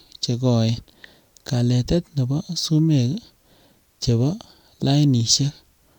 chekoen. Kaletet nebo sumek chebo lainishek